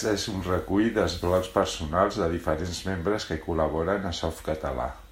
és un recull dels blocs personals de diferents membres que col·laboren a Softcatalà.